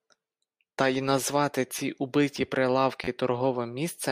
Та й назвати ці убиті прилавки «торговим місцем»